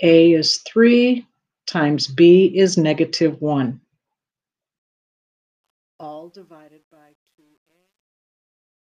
a is 3 times b is negative 1. All divided by 2a, which is